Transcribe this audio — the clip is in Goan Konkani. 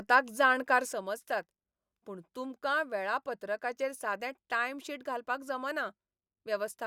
स्वताक जाणकार समजतात, पूण तुमकां वेळापत्रकाचेर सादें टायमशीट घालपाक जमना. वेवस्थापक